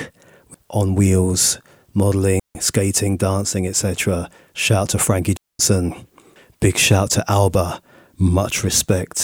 on wheels, modeling, skating, dancing, etc. Shout to Frankie Johnson. Big shout to Alba much respect.